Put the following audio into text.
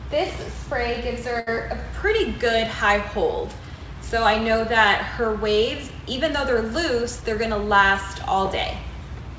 This spray gives her a pretty good high hold. So I know that her waves, even though they're loose, they're gonna last all day.